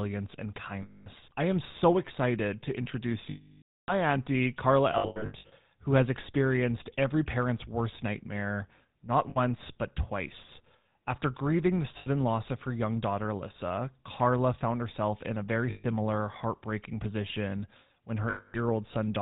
resilience and kindness. I am so excited to introduce auntie, Carla Ellert, who has experienced every parent's worst nightmare, not once, but twice. After grieving the sudden loss of her young daughter, Alyssa, Carla found herself in a very similar, heartbreaking position when her year old son